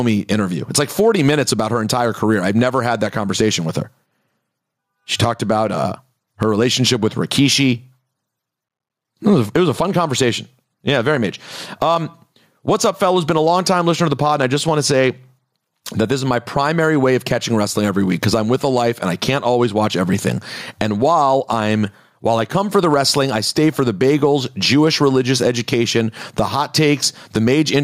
Naomi interview. It's like 40 minutes about her entire career. I've never had that conversation with her. She talked about uh, her relationship with Rikishi. It was, a, it was a fun conversation. Yeah, very much. Um, what's up, fellas? Been a long time listener to the pod, and I just want to say that this is my primary way of catching wrestling every week because I'm with a life and I can't always watch everything. And while I'm while I come for the wrestling, I stay for the bagels, Jewish religious education, the hot takes, the mage